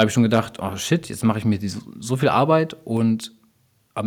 habe ich schon gedacht, oh shit, jetzt mache ich mir so viel Arbeit und am